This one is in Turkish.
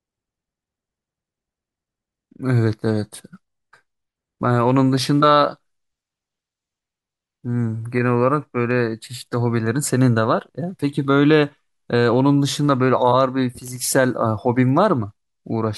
Evet evet. E, onun dışında Hmm, genel olarak böyle çeşitli hobilerin senin de var. Ya, peki böyle e, onun dışında böyle ağır bir fiziksel e, hobin var mı?